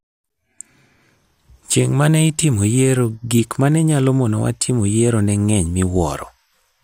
Chieng' ma ne itimo yiero, gik ma ne nyalo monowa timo yiero ne ng'eny miwuoro.